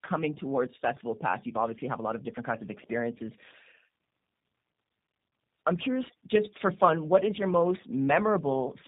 coming towards Festival Pass, you've obviously have a lot of different kinds of experiences. I'm curious, just for fun, what is your most memorable